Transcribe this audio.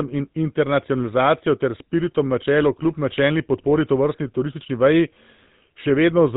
in internacionalizacijo ter Spiritom na čelu kljub načelni podpori tovrstni turistični veji še vedno